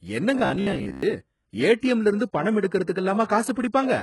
என்னங்க அநியாயம் இது! ஏடிஎம்ல இருந்து பணம் எடுக்கிறதுக்கெல்லாமா காசு பிடிப்பாங்க!